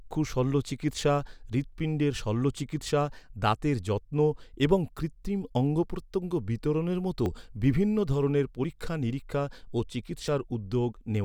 চক্ষু শল্যচিকিৎসা, হৃৎপিণ্ডের শল্যচিকিৎসা, দাঁতের যত্ন এবং কৃত্রিম অঙ্গপ্রত্যঙ্গ বিতরণের মতো বিভিন্ন ধরনের পরীক্ষা নিরীক্ষা ও চিকিৎসার উদ্যোগ নেওয়া